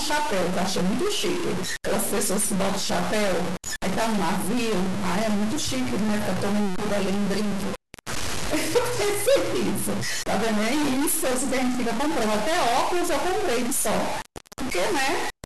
chapéu, que eu achei muito chique. Aquelas pessoas que botam chapéu, aí tá no navio. Ah, é muito chique, né? Fica tomando ali um drink. Eu Pensei nisso. Tá vendo? É N coisas que a gente fica comprando. Até óculos eu comprei de sol. Porque, né?